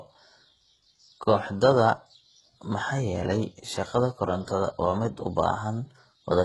kooxdaada, maxaa yeelay shaqada korontada waa mid u baahan